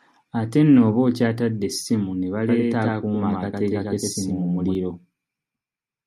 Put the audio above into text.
Ate nno oba okyatenda essimu ne baleeta akuuma akateekako essimu omuliro.